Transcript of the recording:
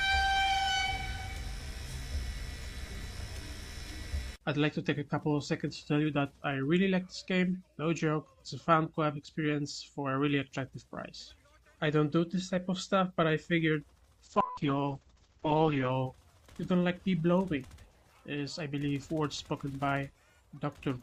I'd like to take a couple of seconds to tell you that I really like this game, no joke, it's a fun co-op experience for a really attractive price. I don't do this type of stuff, but I figured, fuck y'all, all y'all, you don't like me blowing, is I believe words spoken by Dr.